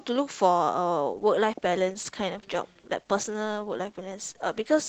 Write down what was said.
to look for uh work life balance kind of job like personal work life balance uh because